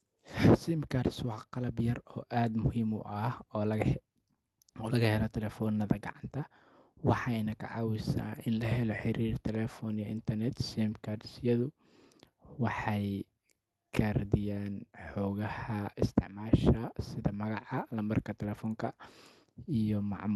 Sim cards waa qalab yar oo aad muhiim u ah oo laga helo taleefannada gacanta, waxayna ka caawisaa in la helo xiriir telefoon iyo internet. Sim card-yadu waxay kaydiyaan xogaha isticmaalaha sida magaca, lambarka telefoonka, iyo macluumaad